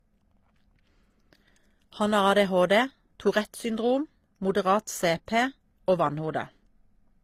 Han har ADHD , tourette syndrom, moderat CP og vannhode.